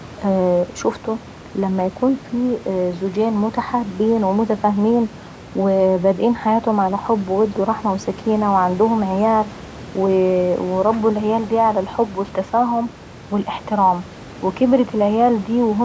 شوفته لما يكون في زوجين متحابين ومتفاهمين وبادئين حياتهم على حب ورحمة وسكينة، ومعاهم عيال ويروبا العيال دي على الحب والتفاهم والاحترام. وكبرت العيال دي وهما